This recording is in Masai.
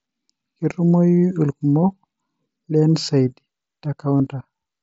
ketumoyu ilkumok le NSAIDS te counter.